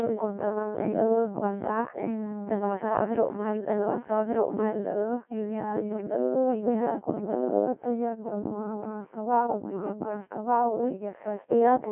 aveces li kun kateng basa li y ya ma kabau kue stakjui